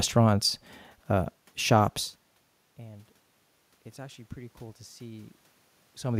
restaurants, uh, shops, and it's actually pretty cool to see some of